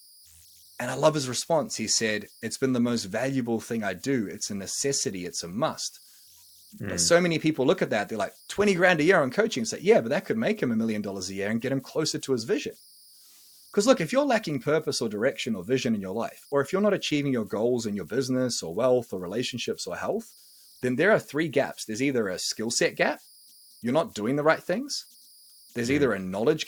And I love his response. He said, It's been the most valuable thing I do. It's a necessity, it's a must. Mm. But so many people look at that, they're like, 20 grand a year on coaching. Say, like, yeah, but that could make him a million dollars a year and get him closer to his vision. Because look, if you're lacking purpose or direction or vision in your life, or if you're not achieving your goals in your business or wealth or relationships or health, then there are three gaps. There's either a skill set gap, you're not doing the right things, there's either mm. a knowledge